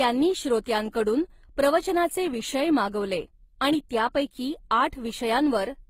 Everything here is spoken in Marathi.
त्यांनी श्रोत्यांकडून प्रवचनाचे विषय मागवले आणि त्यापैकी आठ विषयांवर